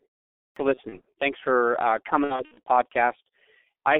for listening. Thanks for uh, coming on to the podcast. I